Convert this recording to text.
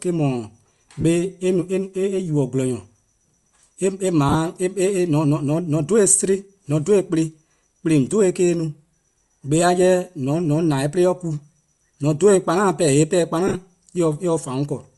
'dhu, gbe eh yubo: :gwlor-nyor:, :mor :on 'dhu-dih-eh kplen, kplan :on 'dhu-dih-eh me-: eh no, gbe-a 'jeh :mor :on na-dih-eh 'de eh 'yu ku, :mor :on 'dhu-dih-eh 'o 'zorn 'pehn-dih 'da, :yee' 'de eh pehn-dih eh se :fano' :korn,